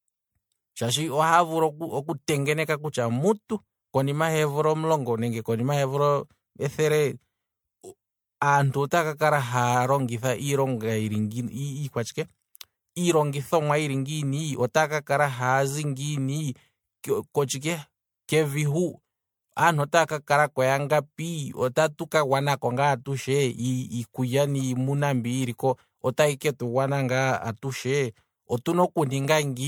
Shaashi ohaya vulu oku tengeneka kutya mutu, konima yeemvula omulongo nenge konima yeemvula ethele, aantu otaa kaka la haya longitha iilonga yili ngiini, iikwatshike, iilongithomwa yili ngiini, otaa kakala haya zi ngiini, kothike, kevi hu aantu otaya ka kalako yangapi, otatu ka gwanako ngaa atushe, iikulya niimuna mbi yiliko otayi ketu gwana ngaa atushe, otuna okuninga,